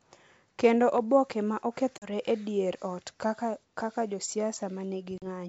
kendo oboke ma okethore e dier ot kaka josiasa ma nigi ng’anjo